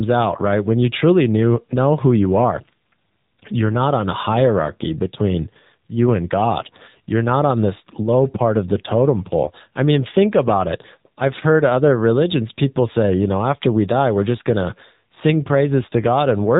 out, right? When you truly knew know who you are, you're not on a hierarchy between you and God. You're not on this low part of the totem pole. I mean, think about it. I've heard other religions, people say, you know, after we die, we're just going to sing praises to God and